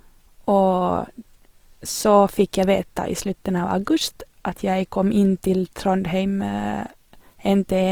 Og så fikk jeg vite i slutten av august at jeg kom inn til Trondheim NTNU.